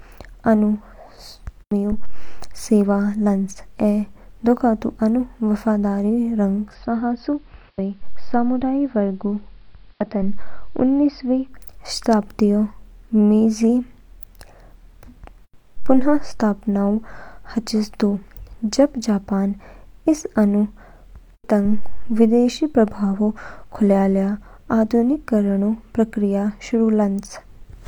आनु स्वामियोंऊ सेवा लान्च ऐ दोगोतो आनु वफादारी रंग साहस नेतोई। समुराई वर्गऊ पतन उन्नीसवीं शताब्दीऊ मीजी पुनर्स्थापनाऊ साथ हाचिस दू, जब जापान इस आनु पीतंग विदेशी प्रभावऊ खोलयाया आधुनिकीकरणऊ प्रक्रिया शुरू लान्च।